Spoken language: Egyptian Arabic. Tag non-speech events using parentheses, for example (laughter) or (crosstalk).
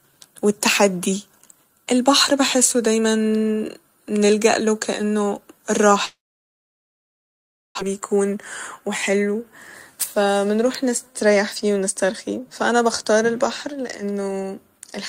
والتحدي ، البحر بحسه دايما (hesitation) بنلجأله كإنه راحة بيكون و حلو ف بنروح نستريح فيه ونسترخي ف انا بختار البحر لإنه